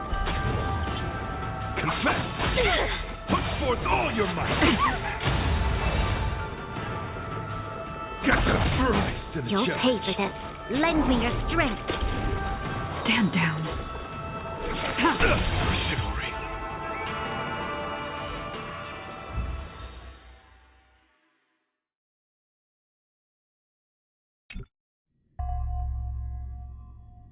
Confess! Put forth all your might! Get the prize to the You'll challenge. pay for this. Lend me your strength. Stand down.